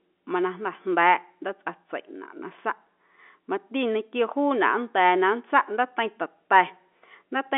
mana jnda̱ jnda̱a̱ꞌ ndaatsꞌatseiꞌ ꞌnaⁿꞌ na saꞌ mati ñequio juunaꞌ nnda̱a̱ na nntsaꞌ ndaateiⁿ ta̱ta̱, ndaateiⁿ